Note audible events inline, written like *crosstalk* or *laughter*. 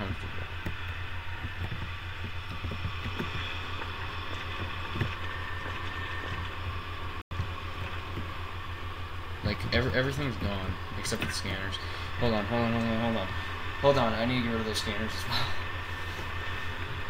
Like, every, everything's gone, except for the scanners. Hold on, hold on, hold on, hold on. Hold on, I need to get rid of those scanners as well. *laughs*